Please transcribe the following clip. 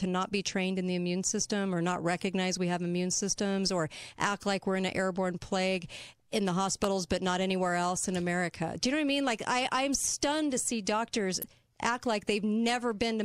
to not be trained in the immune system or not recognize we have immune systems or act like we're in an airborne plague in the hospitals, but not anywhere else in America? Do you know what I mean? Like, I, I'm stunned to see doctors act like they've never been to